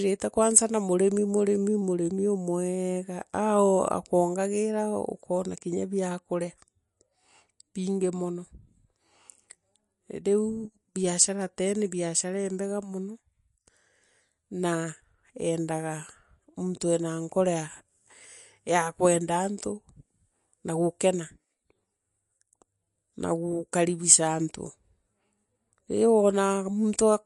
kwanza murimi murimi murimi umweega. akwoongaari ukona kinya bia kurea bingi mono. Riu teeu ni biashara mbega nono, na yeengaya muntu ena nkoro ya kwenda antu ne gukena na gukaribicha antu. Rii wonaa muntu